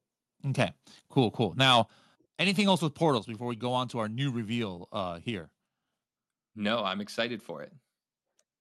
Okay, cool, cool. Now, anything else with portals before we go on to our new reveal uh, here? No, I'm excited for it.